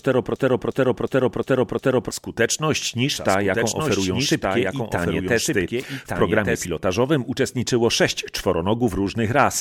skuteczność niż ta, jaką oferują szybkie i tanie testy. W programie pilotażowym uczestniczyło sześć czworonogów różnych ras.